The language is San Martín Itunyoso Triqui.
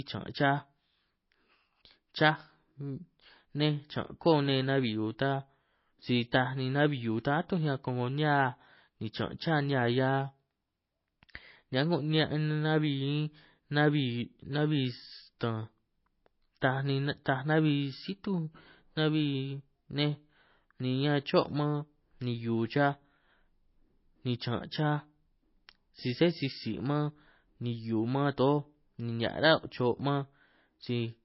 chiñanꞌ chaj nej chiñanꞌ koꞌo nne naꞌbbi hiu ta, si taaj ni naꞌbbi hiu ta atuj riñan komo nihia ni chiñanꞌ cha niꞌhia ꞌhia ni aꞌngo nihiaꞌ naꞌbbiin naꞌbbi naꞌbbi stanj taaj ni taaj ni naꞌbbi situj naꞌbbi nej ni ñan choꞌ man ni hiu chaj, ni chiñanꞌ chaj si sé si tsi man ni hiu man toj, nihiaꞌ roꞌ cho man si